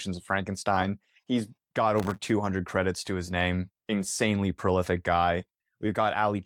of Frankenstein. He's got over 200 credits to his name. Insanely prolific guy. We've got Ali